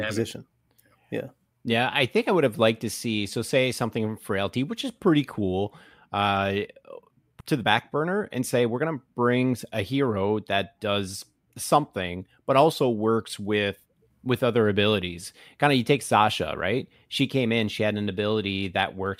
composition. Yeah. Yeah, I think I would have liked to see. So, say something from Frailty, which is pretty cool. Uh, to the back burner and say we're going to bring a hero that does something but also works with with other abilities kind of you take sasha right she came in she had an ability that works